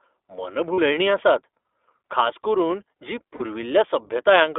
मनभुलयणीं आसात, खास करून जीं पुर्विल्ल्या सभ्यतायांकडेन